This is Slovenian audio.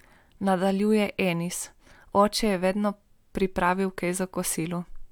Nadaljuje Enis: 'Oče je vedno pripravil kaj za kosilo.